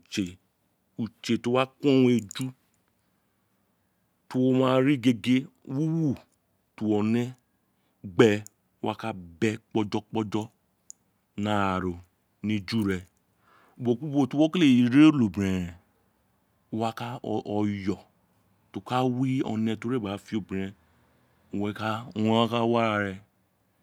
utse utse li o wa kon uwo eju ti wo ma ri gege wuwu ti uwo ne gbe o wa ka bie kpi ojo kpi ojo ni ara ro ni eju re ubo ku ubo ti uwo kele ri onobiren ren wo wa ka oyo ti o ka wi one ti o ve gba fe obiren owun ee ka owun ee waka wi arare